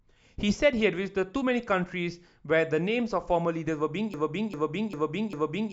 he said he had visited too many countries where the names of former leader were being